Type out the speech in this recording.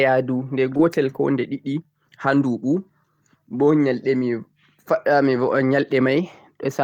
yaduu nde gotel koh nde ɗiɗi ha nɗuɓu bo nyalɗe